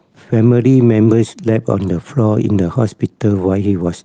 family members slept on the floor in the hospital while he was